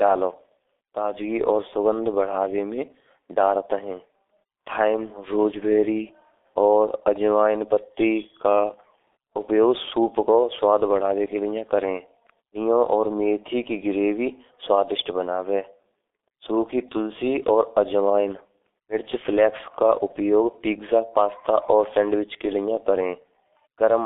डालो ताज़गी और सुगंध बढ़ाने में डालता है। थाइम, रोज़मेरी और अजवाइन पत्ती का उपयोग सूप को स्वाद बढ़ाने के लिए करे। जीरा और मेथी के ग्रेवी स्वादिष्ट बनावे। सूखी तुलसी और अजवाइन मिर्च फ्लेक्स का उपयोग, पिज़्ज़ा, पास्ता और सैंडविच के लिए करें। गरम